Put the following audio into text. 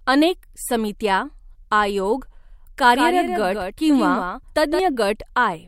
अनेक समित्या, आयोग, कार्यरत गट किंवा तज्ञगट आय.